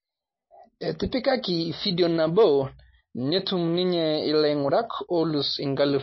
Etipikaki fidio nabo netum ninye ilaing'urak oolus enkalifu